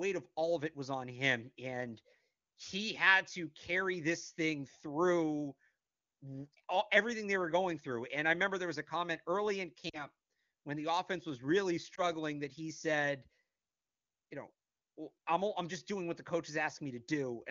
weight of all of it was on him, and he had to carry this thing through all, everything they were going through. And I remember there was a comment early in camp when the offense was really struggling that he said, you know, I'm I'm just doing what the coaches asked me to do, and